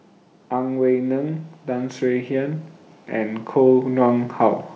Ang Wei Neng Tan Swie Hian and Koh Nguang How